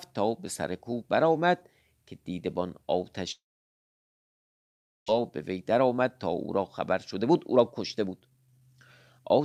تا به سر کوه برآمد که دیدبان آتش ناگاه به وی درآمد آمد تا او را خبر شده بود او را کشته بود